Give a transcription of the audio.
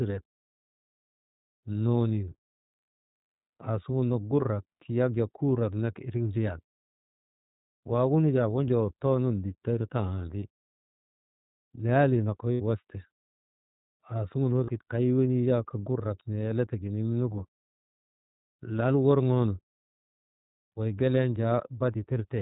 siren, nonin aasugun gurak yak kuurak nak ndriyan, waagu nu jaa wonjoo too nun dittir taandi, layaalii nokoy woste, aasuŋun wekit kay wenii yak gurat neeletek giniŋ nugu lal worŋoonu wey gelen jaa bada tirtee